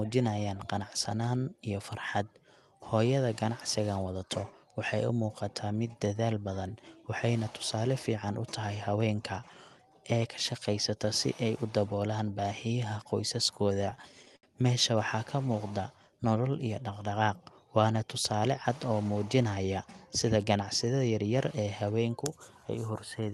muujinayaan qanacsanaan iyo farxad. Hooyada ganacsigan wadato waxay u muuqataa mid dedaal badan, waxayna tusaale fiican u tahay haweenka ee ka shaqeysta si ay u daboolaan baahiyaha qoysaskooda. Meesha waxaa ka muuqda nolol iyo dhaqdhaqaaq, waana tusaale cad oo muujinaya sida ganacsiyada yaryar ee haweenku ay u horseedi